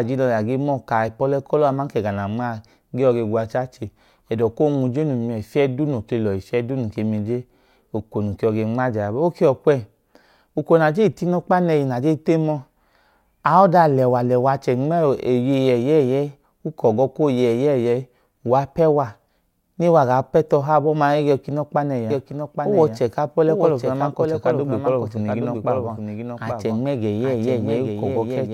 je nẹẹnẹhi, a ge mọọ ka aipọlẹ kuwọ aman ka ẹga naa nma aa, gee yọ ge gwo acha che. Ẹdọ ku oonwu je noo lọhi fiyẹ duu num ke nwu je eko num ke yọ gen ma ajẹ a yọ bọọ a. O ke wẹ ọkwọyi. Eko nẹ a jen le ta inọkpa nẹhi nẹ a jen teyi ma ọọ, aọda alẹwa lẹwa, achẹ nma oyeyi ẹyẹẹyi ẹyẹẹyi, ukọọgọ ku oyeyi ẹyẹẹyi ẹyẹẹyi, uwa pẹ wa ne wa a pẹ tọha je piya inọkpa nẹhi a. o wẹ achẹ ku apọlẹ kuwọ aman ka achẹ ku adogbe kuwọ foofunu i wa gaa ga inọkpa abọọ an. Oyeyi ẹyẹẹyi ẹyẹẹ%yi ukọọgọ ku